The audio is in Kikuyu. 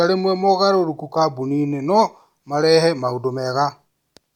rĩmwe mogarũrũku kambuninĩ no marehe maũndũ mega.